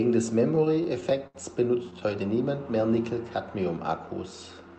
des Memory-Effekts benutzt heute niemand mehr Nickel-Cadmium-Akkus.